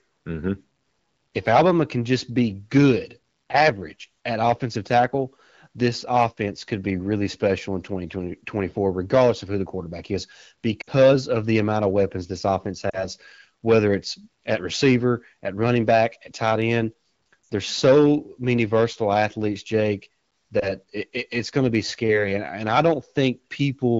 Mm-hmm. If Alabama can just be good, average at offensive tackle, this offense could be really special in 2024, regardless of who the quarterback is, because of the amount of weapons this offense has, whether it's at receiver, at running back, at tight end. There's so many versatile athletes, Jake, that it, it, it's going to be scary. And, and I don't think people